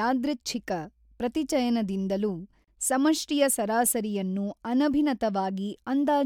ಯಾದೃಚ್ಛಿಕ ಪ್ರತಿಚಯನದಿಂದಲೂ ಸಮಷ್ಟಿಯ ಸರಾಸರಿಯನ್ನು ಅನಭಿನತವಾಗಿ ಅಂದಾಜು